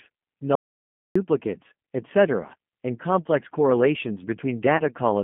nulls, duplicates, etc and complex correlations between data columns